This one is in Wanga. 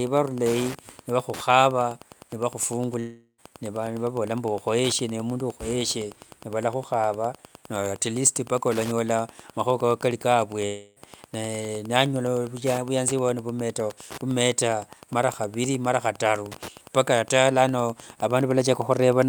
ei varulei nivakhukhava nivajhufungula, nivavola mbu newe mundu ukhoyeshe. Nivalakhuva nawe atlist mpaka walanyola makhua kao kali ka vwene ne nonyola vuyanzi vwao nivumeta mara khaviri mara khataru mpaka ata lano vandu valachaka khurevana,